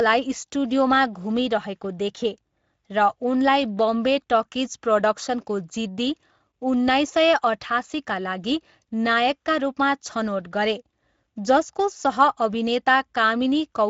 स्टुडियोमा घुमिरहेको देखे र उनलाई बम्बे टकिज प्रोडक्सनको जिद्दी, उन्नाइस सय अठासीका लागि नायकका रूपमा छनोट गरे, जसको सह अभिनेता कामिनी